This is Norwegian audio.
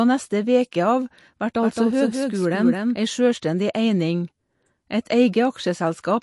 neste veke av vert altså høgskulen ei sjølvstendig eining, eit eige aksjeselskap